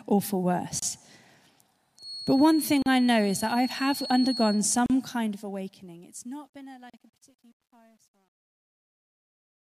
or for worse. But one thing I know is that I have undergone some kind of awakening. It's not been a, like a particularly pious one but it's an